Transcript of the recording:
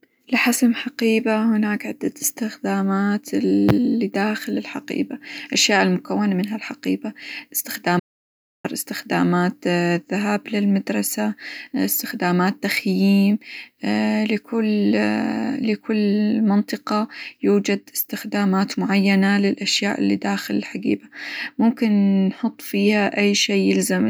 لحزم حقيبة هناك عدة استخدامات -الل- اللي داخل الحقيبة، ا لأشياء اللي مكونة منها الحقيبة، استخدامات استخدامات ذهاب للمدرسة، استخدامات تخييم، لكل لكل منطقة، يوجد استخدامات معينة للأشياء اللي داخل الحقيبة، ممكن نحط فيها أي شي يلزم